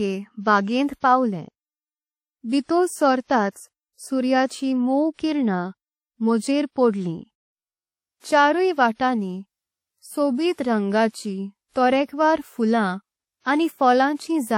ब्हागेंट पायलेम भीतर सोर्टाच सुऱ्याची मव किरणा। म्होयेर पोडलीं चारुई वट्टणिम सोबीत रंगांची। तोरेकवार फुल्लां आनी फोल्लांची